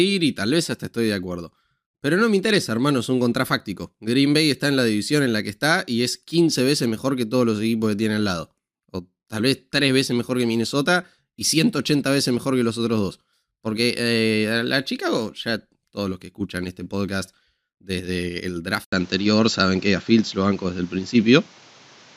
y tal vez hasta estoy de acuerdo. Pero no me interesa, hermano, es un contrafáctico. Green Bay está en la división en la que está y es 15 veces mejor que todos los equipos que tiene al lado. O tal vez 3 veces mejor que Minnesota y 180 veces mejor que los otros dos. Porque eh, la Chicago, ya todos los que escuchan este podcast desde el draft anterior saben que a Fields lo banco desde el principio.